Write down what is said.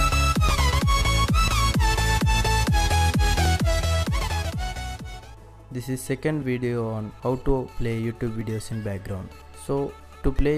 This is second video on how to play YouTube videos in background. So to play